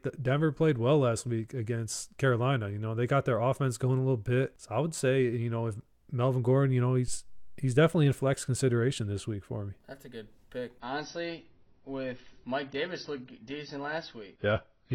Denver played well last week against Carolina. You know they got their offense going a little bit. So I would say you know if Melvin Gordon, you know he's he's definitely in flex consideration this week for me. That's a good pick, honestly. With Mike Davis looked decent last week. Yeah,